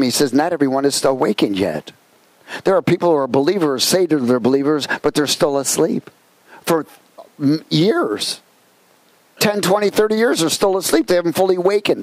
me, He says, Not everyone is awakened yet. There are people who are believers, say to their believers, but they're still asleep for years. 10, 20, 30 years are still asleep. They haven't fully awakened.